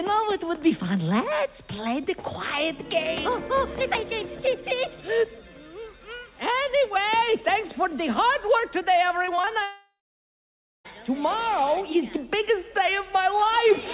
know what would be fun? Let's play the quiet game. Oh, oh, the quiet game. Si, for the hard work today, everyone. I rest. Tomorrow is the biggest day of my life.